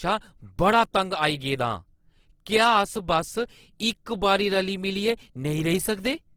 शा बड़ी तंग आई गेदी आं। क्या अस बस्स इक बारी रली-मिलियै नेईं रेही सकदे?